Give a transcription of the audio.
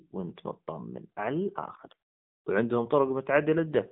وإنت مطمن على الآخر وعندهم طرق متعدلة للدفع